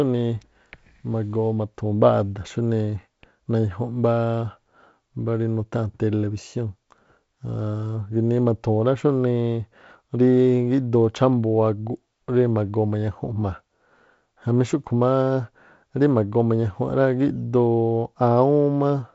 xúnii ma̱goo ma̱thu̱u̱n mbáá ada̱ xúnii nañajunꞌ mbáá mbá rí nutháa̱n telebisión. Gi̱nii ma̱thu̱u̱n rá xúnii gíꞌdoo chámboo aguꞌ rí ma̱goo rí ma̱goo mañajun jma̱a. Jamí xúꞌkhu̱ má rí ma̱goo mañajun rá gíꞌdoo awúún má